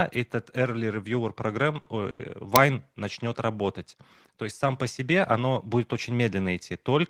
этот Early Reviewer программ, Вайн начнет работать. То есть сам по себе оно будет очень медленно идти. Только